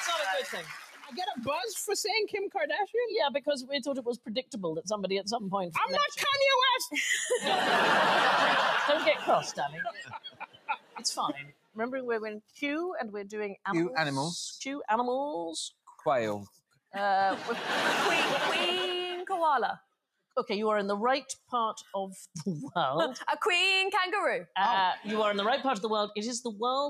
I get a buzz for saying Kim Kardashian? Yeah, because we thought it was predictable that somebody at some point. I'm not Kanye West! Don't get cross, darling. it's fine. Remember, we're in Q and we're doing animals. Q, animals. Q, animals. Quail. Uh, queen, queen koala. Okay, you are in the right part of the world. a queen kangaroo. Uh, oh. You are in the right part of the world. It is the world's